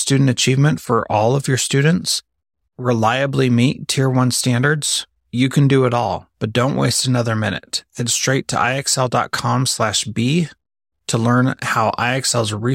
student achievement for all of your students, reliably meet Tier 1 standards? You can do it all, but don't waste another minute. Head straight to ixl.com slash B to learn how IXL's